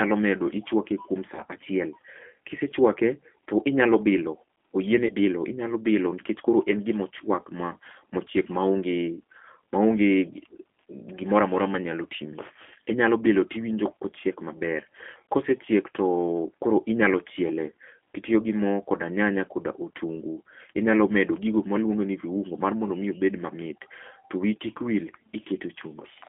medo ichwake kuom sa achiel. Kisechwake to inyalo bilo, oyieni bilo inyalo bilo nikech koro en gima ochwak ma mochiek ma onge ma onge gimora mora manyalo timi. Inyalo bilo tiwinjo kochiek maber. Kosechiek to koro inyalo chiele kitiyo go mo, koda nyanya, koda otungu. Inyalo medo gigo ma waluongo ni viungo mar mondo mi obed mamit. To wiyi kik wil, iketo chumbi.